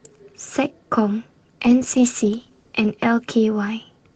Seccom N C C and L K Y